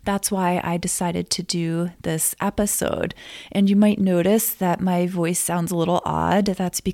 that's why I decided to do this episode. And you might notice that my voice sounds a little odd. That's